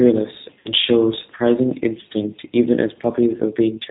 fearless and show a surprising instinct even as puppies of being